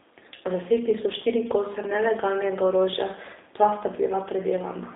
Zasegli so štiri kose nelegalnega orožja, dva sta bila predelana.